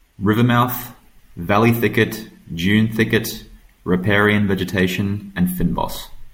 River mouth: Valley thicket, dune thicket, riparian vegetation and fynbos.